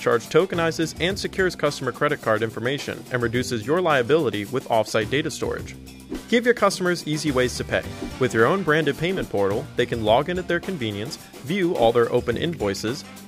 tokenizes and secures customer credit card information and reduces your liability with offsite data storage. Give your customers easy ways to pay. With your own branded payment portal, they can log in at their convenience, view all their open invoices,